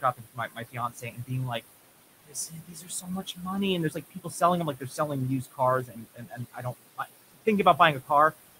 shopping with my, my fiance and being like, this is, these are so much money and there's like people selling them like they're selling used cars and and, and i don't I, about buying a car makes